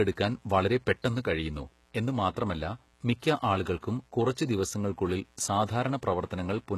വീണ്ടെടുക്കാൻ വളരെ പെട്ടെന്ന് കഴിയുന്നു, എന്ന് മാത്രമല്ല മിക്ക ആളുകൾക്കും കുറച്ച് ദിവസങ്ങൾക്കുള്ളിൽ സാധാരണ പ്രവർത്തനങ്ങൾ